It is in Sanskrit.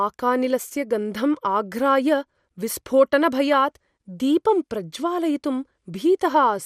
पाकानिलस्य गन्धं आघ्राय विस्फोटनभयात् दीपं प्रज्वालयितुं भीतः आसम्।